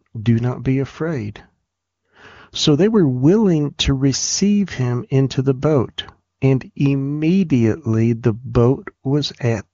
do not be afraid. So they were willing to receive him into the boat, and immediately the boat was at